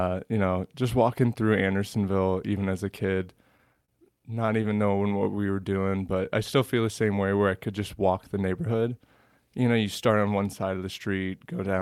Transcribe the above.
uh, you know, just walking through Andersonville, even as a kid, not even knowing what we were doing, but I still feel the same way where I could just walk the neighborhood. You know, you start on one side of the street, go